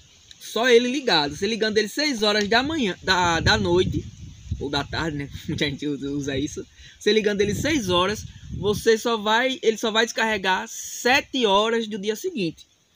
Só ele ligado. Você ligando ele 6 horas da manhã, da, da noite, ou da tarde, né? Muita gente usa isso. Você ligando ele 6 horas, você só vai, ele só vai descarregar 7 horas do dia seguinte